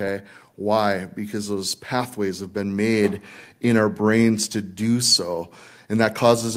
okay why because those pathways have been made in our brains to do so and that causes